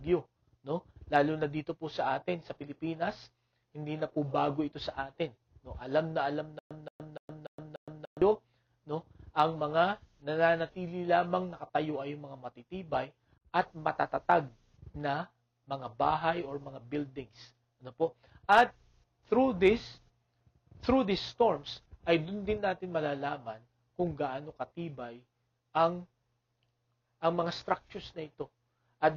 No? Lalo na dito po sa atin, sa Pilipinas, hindi na po bago ito sa atin. No? Alam na alam na bagyo, no, ang mga nananatili lamang nakatayo ay yung mga matitibay at matatatag na mga bahay or mga buildings. Ano po? At through this, through these storms, ay dun din natin malalaman kung gaano katibay ang ang mga structures na ito. At